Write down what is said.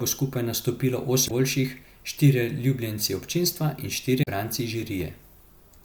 bo skupaj nastopilo osem najboljših, štirje ljubljenci občinstva in štirje izbranci žirije.